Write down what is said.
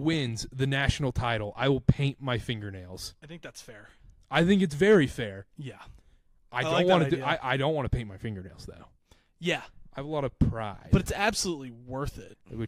wins the national title, I will paint my fingernails. I think that's fair. I think it's very fair. Yeah. I, I don't like want to. I, I don't want to paint my fingernails though. Yeah. I have a lot of pride, but it's absolutely worth it. Which